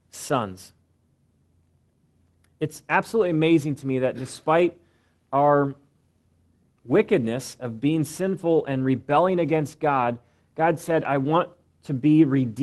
sons. It's absolutely amazing to me that despite our wickedness of being sinful and rebelling against God, God said, I want to be redeemed